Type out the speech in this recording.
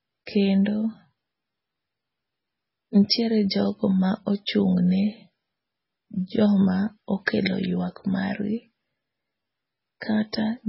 Kendo nitiere jogo ma ochung'ne joma okelo ywak margi kata